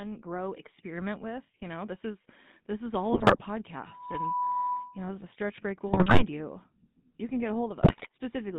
on, grow, experiment with. You know, this is this is all of our podcast and you know, as a stretch break will remind you, you can get a hold of us. Specifically,